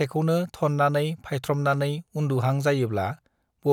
गांसेखौनो थननानै फायथ्रमनानै उन्दुहां जायोब्ला